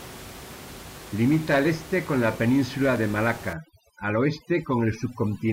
Limita al este con la península de Malaca, al oeste con el subcontinente